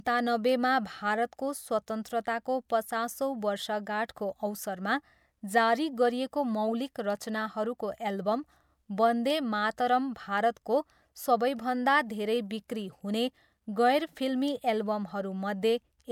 सन्तानब्बेमा भारतको स्वतन्त्रताको पचासौँ वर्षगाँठको अवसरमा जारी गरिएको मौलिक रचनाहरूको एल्बम वन्दे मातरम् भारतको सबैभन्दा धेरै बिक्री हुने गैर फिल्मी एल्बमहरूमध्ये